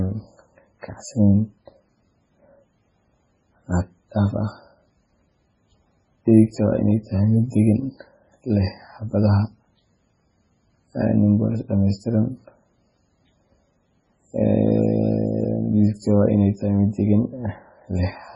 kacsaneyn xad-dhaaf ah. Dhedigta waa in ay tahay mid deggan, leh xabadaha nipples dhammeystiran.